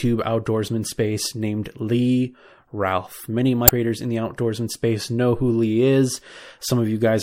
YouTube outdoorsman space named Lee Ralph. Many of my creators in the outdoorsman space know who Lee is. Some of you guys